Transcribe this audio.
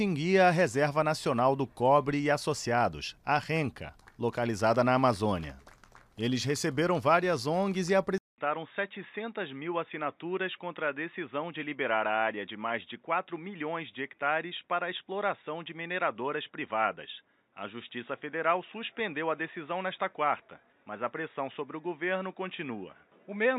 extinguia a Reserva Nacional do Cobre e Associados, a RENCA, localizada na Amazônia. Eles receberam várias ONGs e apresentaram 700 mil assinaturas contra a decisão de liberar a área de mais de 4 milhões de hectares para a exploração de mineradoras privadas. A Justiça Federal suspendeu a decisão nesta quarta, mas a pressão sobre o governo continua. O meio